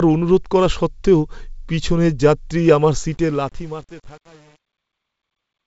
অনুরোধ করা সত্ত্বেও পিছনের যাত্রী আমার সিটে লাথি মারতে থাকায় এই বিমানযাত্রাটা